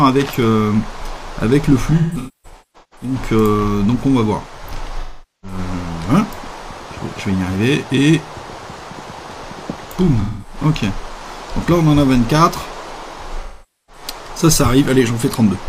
avec, euh, avec le flux, là. Donc, euh, donc on va voir. Je vais y arriver, et... Boum Ok. Donc là, on en a 24. Ça, ça arrive. Allez, j'en fais 32.